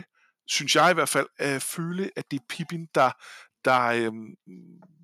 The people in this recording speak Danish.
synes jeg i hvert fald, øh, føle, at det er Pippin, der, der, øh,